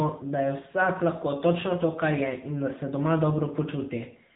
da je vsak lahko točno to, kar je, in da se doma dobro počuti.